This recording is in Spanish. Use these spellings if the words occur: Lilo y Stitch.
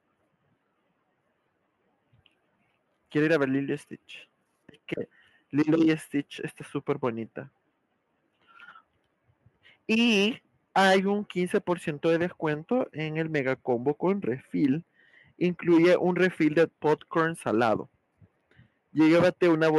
Quiero ir a ver Lilo y Stitch. Es que Lilo y Stitch está súper bonita. Y hay un 15% de descuento en el mega combo con refil. Incluye un refil de popcorn salado. Llévate una